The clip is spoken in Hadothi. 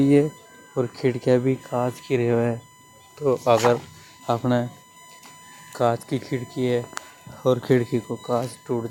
तो कांच की रेवे ही हे ,कांच की खिड़की हे ओर खिड़की को कांच टूट